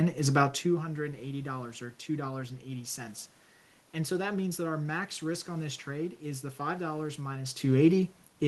is about $280 or $2.80. And so that means that our max risk on this trade is the $5 minus 280